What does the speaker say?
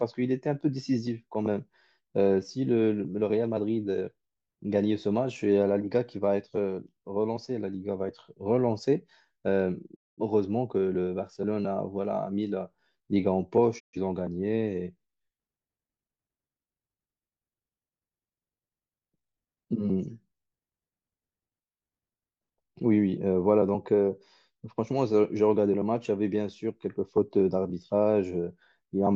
parce qu'il était un peu décisif quand même. Euh, si le, le le Real Madrid euh, gagner ce match et à la Liga qui va être euh, relancée. La Liga va être relancée. Euh, heureusement que le Barcelone a, voilà, a mis la Liga en poche, ont gagné. et- Mm. Oui, oui, euh, voilà. Donc, euh, franchement, ça- j'ai regardé le match. Il y avait bien sûr quelques fautes d'arbitrage. Euh, Il y a